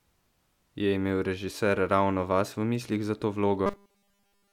Je imel režiser ravno vas v mislih za to vlogo?